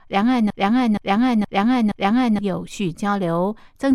两岸能有序交流，增